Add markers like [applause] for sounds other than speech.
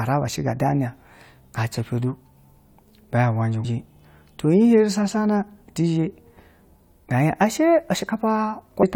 ba [unintelligible] hien ibwa jigwoje, to zhe sha sha na ti zhe ishi kapa